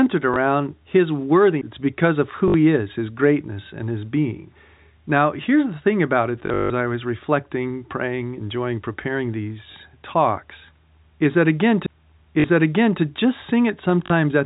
around his worthiness It's because of who he is, his greatness, and his being. Now, here's the thing about it, though, as I was reflecting, praying, enjoying preparing these talks, is that again, to just sing it sometimes at